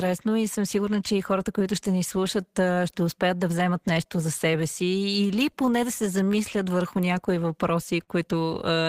интересно и съм сигурна, че и хората, които ще ни слушат, ще успеят да вземат нещо за себе си или поне да се замислят върху някои въпроси, които а,